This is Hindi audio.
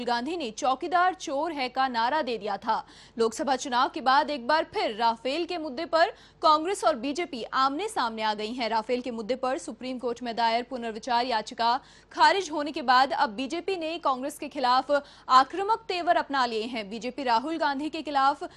गांधी ने चौकीदार चोर है का नारा दे दिया था लोकसभा चुनाव के बाद एक बार फिर राफेल के मुद्दे पर कांग्रेस और बीजेपी आमने सामने आ गई है राफेल के मुद्दे पर सुप्रीम कोर्ट में दायर पुनर्विचार याचिका खारिज होने के बाद अब बीजेपी ने कांग्रेस के खिलाफ आक्रामक तेवर अपना लिए हैं बीजेपी राहुल गांधी के खिलाफ